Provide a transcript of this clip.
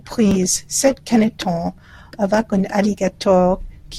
prises sept canetons avec un alligator qui